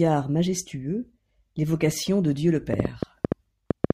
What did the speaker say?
majestueux l'évocation de Dieu le Père.